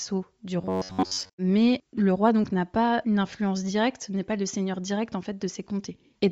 vassaux du roi de France. Mais le roi donc n'a pas une influence directe, n'est pas le seigneur direct en fait de ces comtés. Et